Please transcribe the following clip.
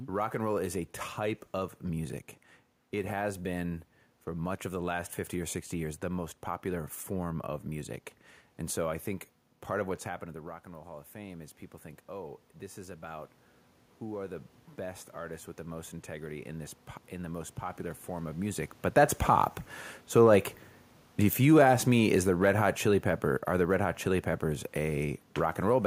Rock and roll is a type of music. It has been, for much of the last 50 or 60 years, the most popular form of music. And so I think part of what's happened at the Rock and Roll Hall of Fame is people think, oh, this is about who are the best artists with the most integrity in this po- in the most popular form of music but that's pop so like if you ask me, is the Red Hot Chili Pepper are the Red Hot Chili Peppers a rock and roll